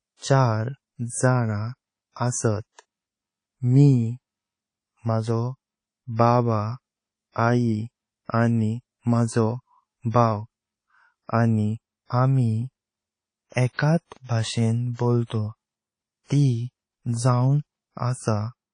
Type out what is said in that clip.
चार जना आसतं मी म्हाजो बाब। आई आनि म्हाजो भाव आनि आमी एकांत भाषाव बोलतो ती जावन आसा